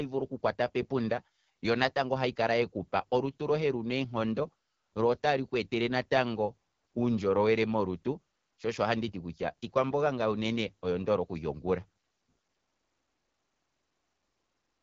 vulu okukwata pepunda, yo ohayi pe olutu lohe likale luna eenkondo, lo otalu kweetele natango uunjolowele molutu, tsho otsho ha nditi kutya iikwamboga ngaye oyo ndoole okulya ongula.